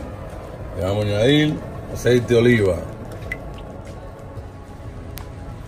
Le vamos a añadir aceite de oliva,